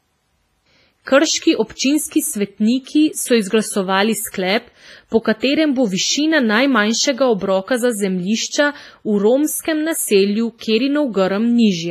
Krški občinski svetniki so izglasovali sklep, po katerem bo višina najmanjšega obroka za zemljišča v romskem naselju Kerinov Grm nižja.